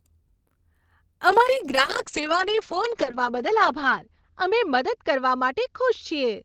અમારી ગ્રાહક સેવાને ફોન કરવા બદલ આભાર. અમે મદદ કરવા માટે ખુશ છીએ.